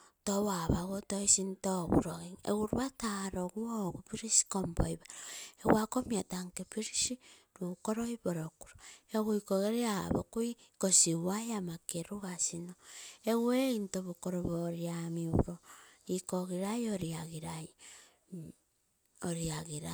touoapaguoo toi sinto ogurogim, egu roopa taa oroguoo egu bridge porukoiparo kompoi paroo miata nke bridges rukoroi porokuroo. Egu ikoigere apokui siwai ama kerugasino, egu ee into pokoropo oni ami nkoo ikogilai ori agilai